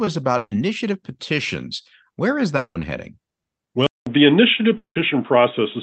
was about initiative petitions. Where is that one heading? Well, the initiative petition process has been the